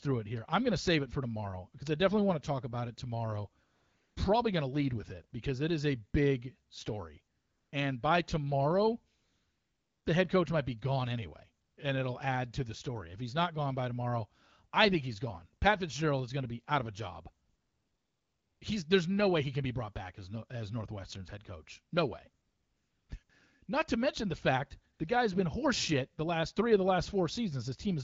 through it here. I'm going to save it for tomorrow because I definitely want to talk about it tomorrow. Probably going to lead with it because it is a big story. And by tomorrow, the head coach might be gone anyway, and it'll add to the story. If he's not gone by tomorrow, I think he's gone. Pat Fitzgerald is going to be out of a job. He's there's no way he can be brought back as no, as Northwestern's head coach. No way. not to mention the fact the guy's been horseshit the last three of the last four seasons. His team has